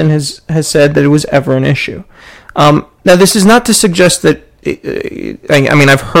has has said that it was ever an issue um, now this is not to suggest that uh, I, I mean i've heard